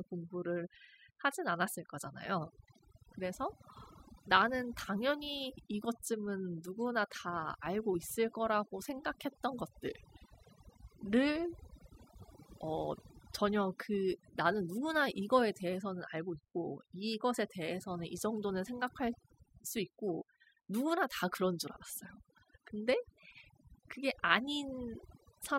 공부를 하진 않았을 거잖아요. 그래서 나는 당연히 이것쯤은 누구나 다 알고 있을 거라고 생각했던 것들을 어, 전혀 그 나는 누구나 이거에 대해서는 알고 있고 이것에 대해서는 이 정도는 생각할 수 있고 누구나 다 그런 줄 알았어요. 근데 그게 아닌